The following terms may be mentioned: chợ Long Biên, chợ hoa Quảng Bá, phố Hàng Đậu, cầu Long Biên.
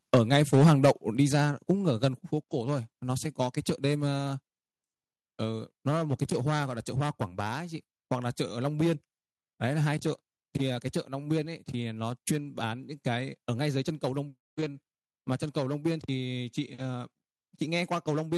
ở ngay phố Hàng Đậu đi ra cũng ở gần phố cổ thôi nó sẽ có cái chợ đêm ờ, ờ, nó là một cái chợ hoa gọi là chợ hoa Quảng Bá ấy chị hoặc là chợ Long Biên đấy là hai chợ thì à, cái chợ Long Biên ấy thì nó chuyên bán những cái ở ngay dưới chân cầu Long Biên mà chân cầu Long Biên thì chị ờ, chị nghe qua cầu Long Biên